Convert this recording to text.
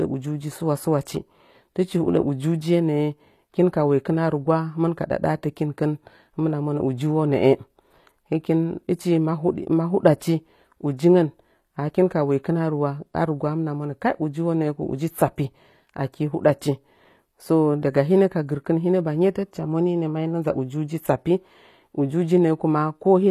ujiji nggɨ su wa suwachi tɨchi huɗa uɗiuɗi yenəə həkin ka woikɨn a rɨgwa hɨmɨn ka ɗaɗa tɨkɨnkɨn hɨmina mond udi wa nəə hɨkin hɨchi ma huɗachi uɗi ngəu ahɨkin ka woikɨn a rɨgwa hɨmna monə kai uji wonɗɗ ku uji a tsappi aki huɗachi so daga hɨnɗ frkɨn hɨnɗ ba nyətət hɨcha moni aina nza ujiuji tappi ujiuji kuma ko